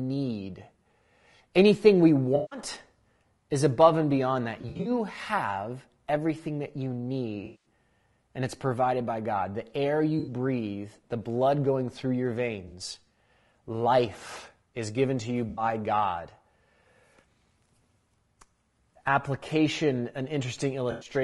need. Anything we want is above and beyond that. You have everything that you need, and it's provided by God. The air you breathe, the blood going through your veins, life is given to you by God application, an interesting illustration